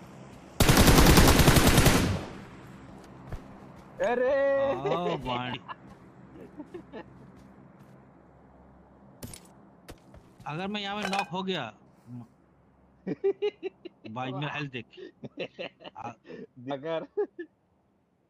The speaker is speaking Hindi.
अरे बांडी अगर मैं यहाँ में नॉक हो गया भाई मेरा हेल्थ देख दिवाकर